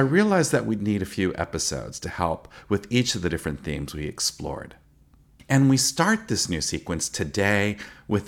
realized that we'd need a few episodes to help with each of the different themes we explored. And we start this new sequence today with